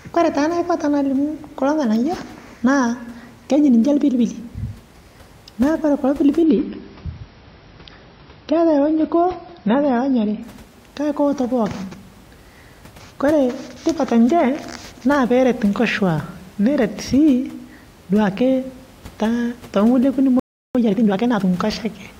kore taa naiko kuloo nghanayoo naa kejii ninjee lpilipilii naa kore kuloo pilipilii keati lonyokuo naatai lonyorii kakee kooto pooki kore tipat enshee naa peeret nkoshua neret duake sii duake taa too nkulie kunii moyanitin duake naatum nkoshekee